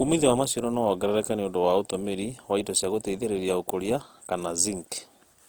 ũmĩthĩo wa macĩaro no wongerereke nĩũndũ wa ũtũmĩrĩ wa ĩndo cĩa gũteĩthĩrĩrĩa ũkũrĩa kana zĩnkĩ